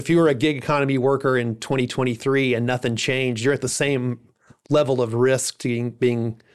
if you were a gig economy worker in 2023 and nothing changed, you're at the same level of risk to being